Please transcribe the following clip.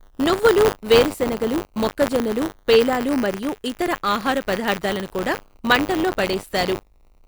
నువ్వులు, వేరుశెనగలు, మొక్కజొన్నలు పేలాలు మరియు ఇతర ఆహార పదార్థాలను కూడా మంటల్లో పడేస్తారు.